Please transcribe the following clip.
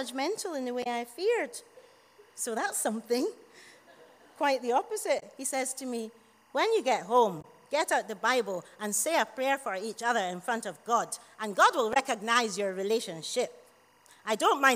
judgmental in the way I feared. So that's something. Quite the opposite. He says to me, When you get home, get out the Bible and say a prayer for each other in front of God, and God will recognize your relationship. I don't mind